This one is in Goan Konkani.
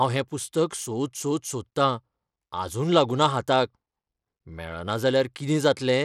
हें पुस्तक सोद सोद सोदतां, आजून लागुना हाताक. मेळना जाल्यार कितें जातलें